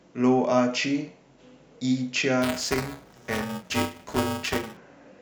Loh Ah Chee Yee Chia Hsing and Jit Koon Ch'ng